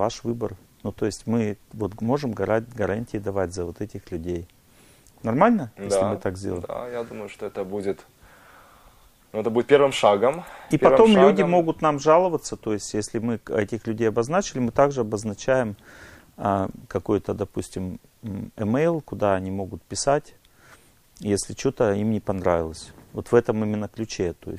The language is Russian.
ваш выбор. Ну, то есть мы вот можем гарантии давать за вот этих людей. Нормально, да, если мы так сделаем? Да, я думаю, что это будет Ну это будет первым шагом. И первым потом шагом. люди могут нам жаловаться, то есть если мы этих людей обозначили, мы также обозначаем а, какой-то, допустим, email, куда они могут писать, если что-то им не понравилось. Вот в этом именно ключе. То